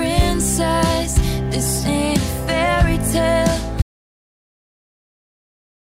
princess